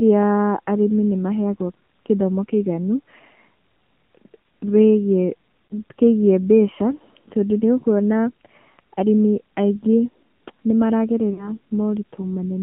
arĩmi nĩmaheagwo gĩthomo kĩiganu, wĩgiĩ, kĩgiĩ mbeca, tondũ nĩũkuona arĩmi aingĩ nĩmaragerera moritũ manene